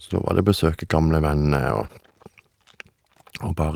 Så da var det besøke gamle venner og og bare